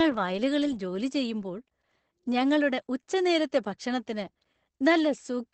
വയലുകളിൽ ജോലി ചെയ്യുമ്പോൾ ഞങ്ങളുടെ ഉച്ചനേരത്തെ ഭക്ഷണത്തിന് നല്ല